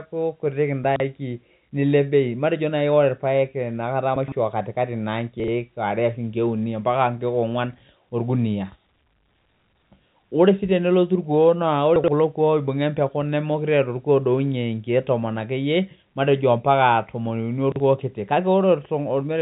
matejo irpaek maisho katikati nkiek are ambaka uni orkunia ore si tenelotu orkuo ore kuko oibunga empeku meetae olodouye nkiek tomon matejo ambaka nkiek tomon okuni kake ore